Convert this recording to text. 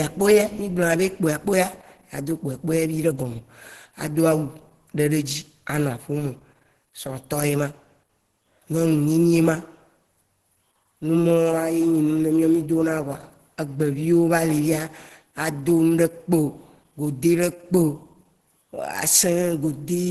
kpoyè. Mí gblɔna be kpoyè kpoyè. Ado kpoyè kpoyèvi ɖo gɔme ada awu ɖé dadzi anɔ aƒémé. Srɔ̃ ɖétɔ yé ma. Nyɔnu nyinyi yé ma. Numa woa, yé nyé nu mía mí dona voa egbé viwo va lé via, ado ŋ'ɖé kpɔ, godé ɖé kpo, asĩ godé